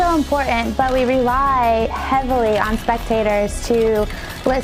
so important, but we rely heavily on spectators to